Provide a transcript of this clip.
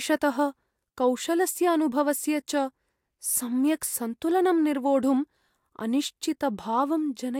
कौशलस्य अनुभवस्य च सम्यक् सन्तुलनं निर्वोढुम् अनिश्चितभावं